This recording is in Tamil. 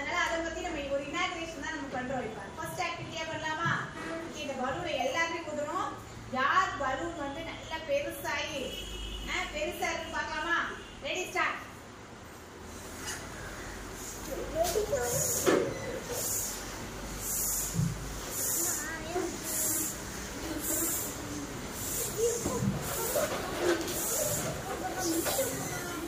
பெருசா இருக்கு பார்க்கலாமா ரெடி ஸ்டார்ட்